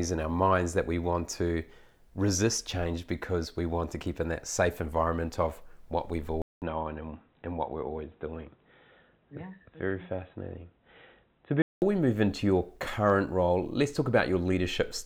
and our minds that we want to resist change because we want to keep in that safe environment of what we've always known and, and what we're always doing. Yeah. Very fascinating. So, before we move into your current role, let's talk about your leadership